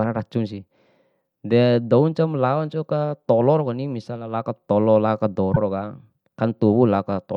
wara racun si, de dou ncau malau ncau ka tolo pani, misal lau ka tolo, lau akan doro. kan ntuwu lao ka tolo